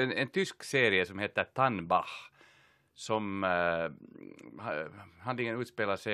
en, en, tysk serie som heter Tannbach som uh, handlingen utspelar sig